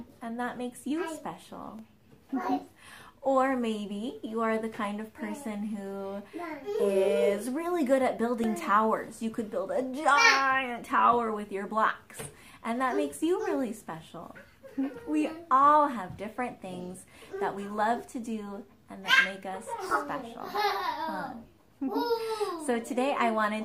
and that makes you special. or maybe you are the kind of person who is really good at building towers. You could build a giant tower with your blocks, and that makes you really special. We all have different things that we love to do and that make us special. So today I wanted